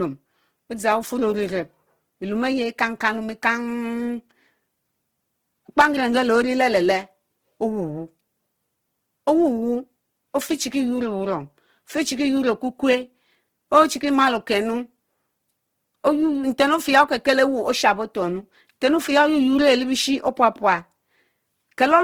Odzang ufuró orep-rep Elumn eyie Ekangkang le-ome kángg Okpangere-ngee leori-lé-té-lé Owuwuu ofiechikie-yorr lewurum, ofiechikie-yuorr-le-okukue O'chikimal Okenu Oyuor nteno feeya okekel owun osharp otuópnu nten ofeeya oyuor-yuor E'eyie lebiohi Opuápuál; Kelolor